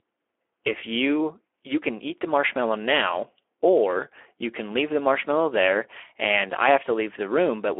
if you you can eat the marshmallow now or you can leave the marshmallow there and I have to leave the room, but